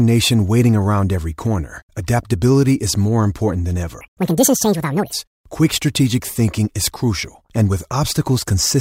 nation waiting around every corner, adaptability is more important than ever. When conditions change without notice, quick strategic thinking is crucial, and with obstacles consistently